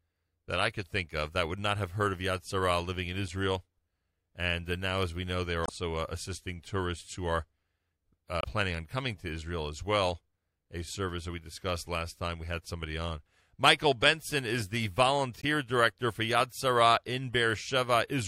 that I could think of that would not have heard of Yad Sarah living in Israel. And uh, now, as we know, they are also uh, assisting tourists who are uh, planning on coming to Israel as well. A service that we discussed last time we had somebody on. Michael Benson is the volunteer director for Yad Sarah in Beersheva,